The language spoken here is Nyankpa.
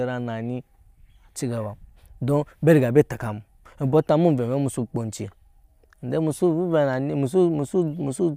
jara na ni cigaba don mbe riga mbe teka mu o bota mu amve vei mu kpaa en cei ende mu su vuve nani mu su